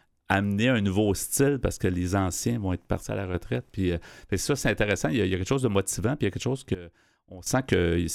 amené un nouveau style parce que les anciens vont être partis à la retraite. Puis, ça, c'est intéressant. Il y, a, quelque chose de motivant, puis il y a quelque chose qu'on sent que